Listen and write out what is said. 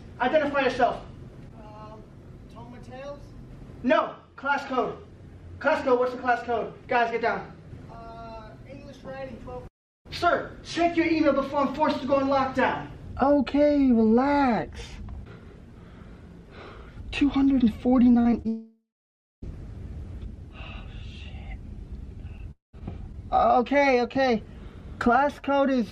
Identify yourself. Um, Toma Tales? No, class code. Class code, what's the class code? Guys, get down grade Sir, check your email before I'm forced to go on lockdown. Okay, relax. 249 Oh, shit. Okay, okay. Class code is